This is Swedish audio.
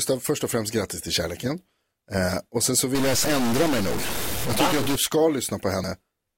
Gustav, först och främst grattis till kärleken. Eh, och sen så vill jag säga ändrar mig nog. Jag tycker Va? att du ska lyssna på henne